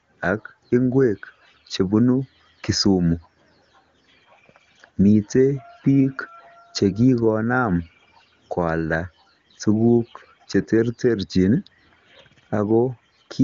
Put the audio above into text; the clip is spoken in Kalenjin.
ak ngwek chebunu Kisumu. miten biik chekikonam koalda tuguk cheterterchin ii, ako